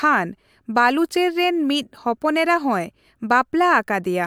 ᱠᱷᱟᱱ ᱵᱟᱞᱩᱪᱮᱨ ᱨᱮᱱ ᱢᱤᱫ ᱦᱚᱯᱚᱱᱮᱨᱟ ᱦᱚᱸᱭ ᱵᱟᱯᱞᱟ ᱟᱠᱟᱫᱮᱭᱟ